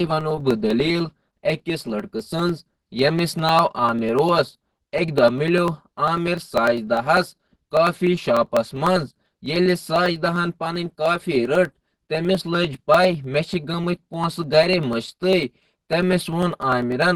وَنہٕ أکِس بٲژن مُتعلِق اکھ دٔلیٖل یِم أکِس کافی شاپس پٮ۪ٹھ مِلان چھِ۔ عامر تہٕ ساجدہ سمکھییہِ أکِس کافی شاپس منٛز، ییٚلہِ ساجداہن کافی تُل، تٔمۍ کوٚر سونچان زِ سۄ چھےٚ گَرَس منٛز پَنُن بٹوٕ مٔشِد گٔمٕژ، پتہٕ ووٚن امیرَن